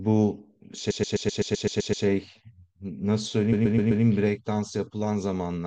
bu şey nasıl söyleyeyim breakdance yapılan zamanlarda